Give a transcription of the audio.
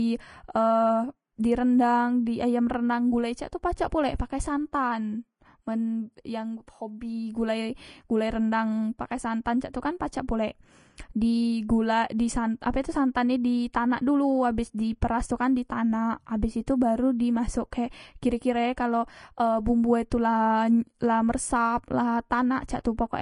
e di rendang di e ayam rendang pulek cak tu pacak pulek pakai santai men yang hobi gulai gulai rendang pakai santan cak tu kan pacak pulek di gula di san ape tu santane di tanak dulu abes di peras tu kan di tanak abes itu baru dimasokke kire kire kalo e bumbue tu la la meresap la tanak cak tu pokoke